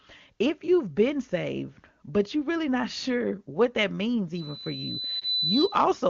If you've been saved, but you're really not sure what that means even for you, you also